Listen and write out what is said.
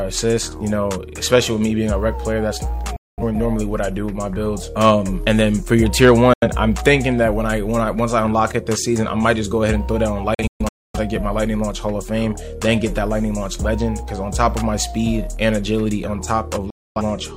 our assist, you know, especially with me being a rec player, that's normally what I do with my builds. Um, and then for your tier one, I'm thinking that when I when I once I unlock it this season, I might just go ahead and throw that on lightning launch once I get my lightning launch hall of fame, then get that lightning launch legend. Cause on top of my speed and agility, on top of launch